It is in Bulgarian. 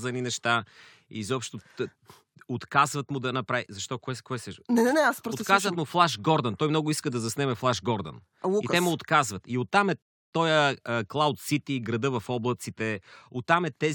неща. и Изобщо отказват му да направи. Защо? Кое, кое се... Не, не, не, аз просто. Отказват слушам. му Флаш Гордън. Той много иска да заснеме Флаш Гордън. Лукас. И те му отказват. И оттам е той Клауд Сити, града в облаците. Оттам е тези